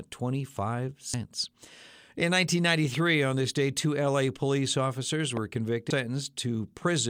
25 cents. In 1993, on this day, two LA police officers were convicted sentenced to prison